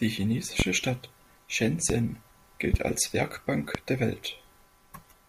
Die chinesische Stadt Shenzhen gilt als „Werkbank der Welt“.